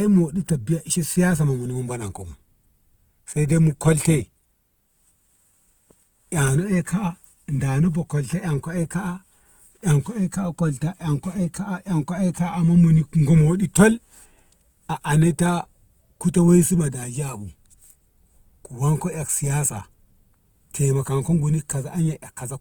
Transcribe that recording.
moɗi ta siyasan sa mu muni mu banan ko bu se dai mu kol te eh no eh ka a dano ba kolte en ko eh ka`a kwalta en ko eh ka`a en ko eh ka`a amma muni go moɗi tal a ane ta kute we su dajiyabu ku wen ko eh siyasa temakon ku guni eh kaza